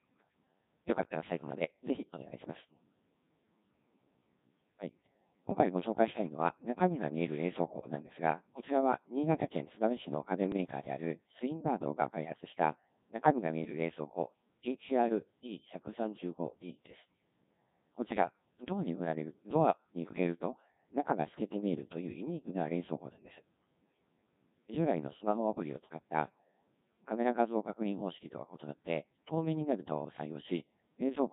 よかったら最後までぜひお願いします。はい。今回ご紹介したいのは中身が見える冷蔵庫なんですが、こちらは新潟県燕市の家電メーカーであるツインバードが開発した中身が見える冷蔵庫 HRE135B です。こちら、ドアに振られる、ドアに触れると中が透けて見えるというユニークな冷蔵庫なんです。従来のスマホアプリを使ったカメラ画像確認方式とは異なって、透明になるドアを採用し、冷蔵